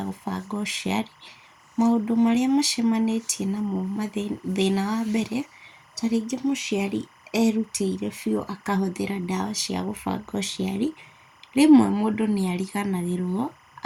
gũbanga ũciari , maũndũ marĩa macemanĩtie namo thĩna wa mbere, ta rĩngĩ mũciari erutĩire biũ akahũthĩra ndawa cia gũbanga ũciari, rĩmwe mũndũ nĩ ariganagĩrwo